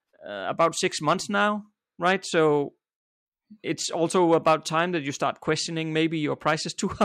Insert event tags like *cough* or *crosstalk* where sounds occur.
uh, about 6 months now right so it's also about time that you start questioning maybe your price is too *laughs*